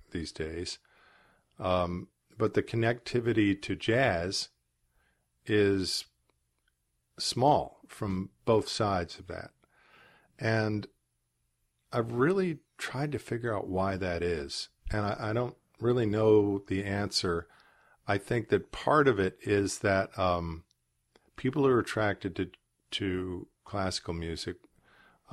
these days. Um, but the connectivity to jazz is small from both sides of that. And I've really tried to figure out why that is. And I, I don't really know the answer. I think that part of it is that um, people are attracted to, to classical music